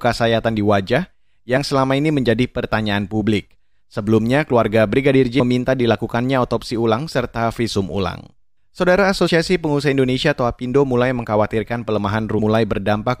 sayatan di wajah yang selama ini menjadi pertanyaan publik. Sebelumnya, keluarga Brigadir J meminta dilakukannya otopsi ulang serta visum ulang. Saudara Asosiasi Pengusaha Indonesia atau APindo mulai mengkhawatirkan pelemahan mulai berdampak